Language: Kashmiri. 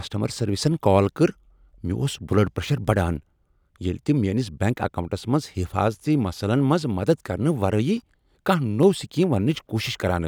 کسٹمر سروسن کال کٔر، مےٚ اوس بُلڈ پریشر بڑان ییلِہ تِم میٲنِس بینک اکاونٹس منز حفاظتی مسلن منز مدد کرنہٕ ورٲے کانٛہہ نوٚو سکیم وننٕچ کوشش کران